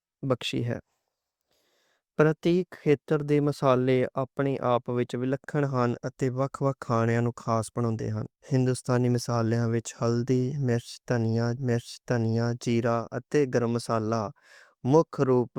متی ہے۔ پراتی تِتی مصالحے اپنیاں وِلکھن کھان تے وکھانیاں اوکھا بولن دِتّی، مثالیں وی اتے میڈیٹرینین جاں دیاں دے، اتھے